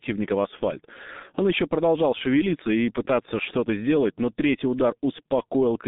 противника в асфальт. Он еще продолжал шевелиться и пытаться что-то сделать, но третий удар успокоил